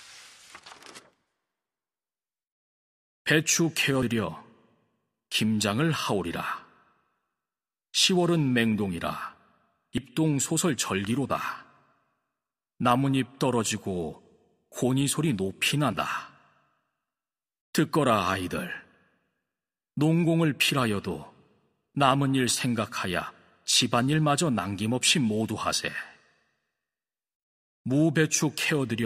배추 케어드려 김장을 하오리라. 10월은 맹동이라 입동 소설 절기로다. 나뭇잎 떨어지고 고니 소리 높이 난다. 듣거라 아이들. 농공을 필하여도 남은 일 생각하여 집안일마저 남김없이 모두 하세. 무배추 케어들여